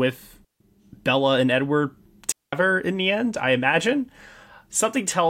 with bella and edward together in the end i imagine something tells